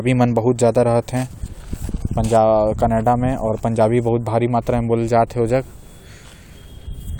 आऊ भी बहुत कुछ।